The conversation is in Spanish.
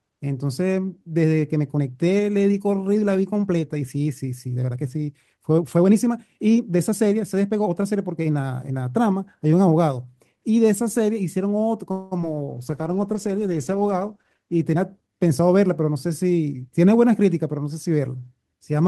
Entonces, desde que me conecté, le di corrido y la vi completa. Y sí, sí, sí, de verdad que sí, fue, fue buenísima. Y de esa serie se despegó otra serie porque en la, en la trama hay un abogado. Y de esa serie hicieron otro, como sacaron otra serie de ese abogado y tenía pensado verla, pero no sé si, tiene buenas críticas, pero no sé si verla. Se llama